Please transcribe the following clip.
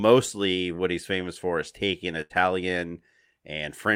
mostly what he's famous for is taking Italian and French